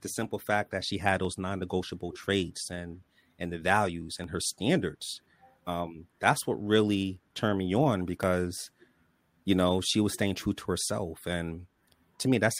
the simple fact that she had those non-negotiable traits and and the values and her standards, um, that's what really turned me on because you know she was staying true to herself. And to me, that's